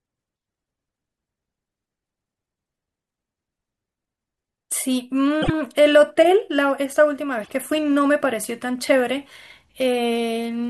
Sí, mm, el hotel, la- esta última vez que fui, no me pareció tan chévere. Eh,